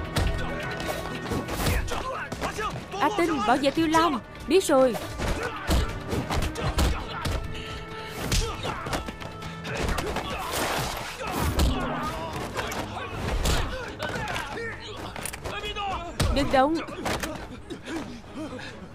A Tinh, bảo vệ Tiêu Long Biết rồi, Đừng động